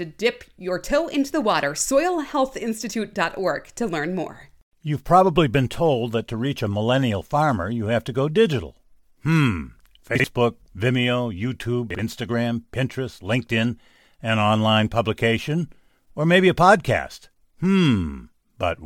to dip your toe into the water. SoilHealthInstitute.org to learn more. You've probably been told that to reach a millennial farmer, you have to go digital. Hmm. Facebook, Vimeo, YouTube, Instagram, Pinterest, LinkedIn, an online publication, or maybe a podcast. Hmm. But